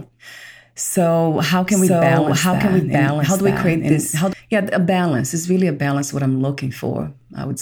So how can we balance that? And how do we create this? Yeah, a balance is really a balance. What I'm looking for, I would